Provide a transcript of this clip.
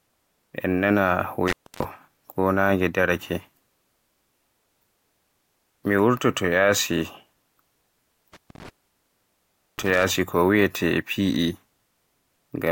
en e nana ko nange daraake, yaasi ko wiyeete PE. Ngam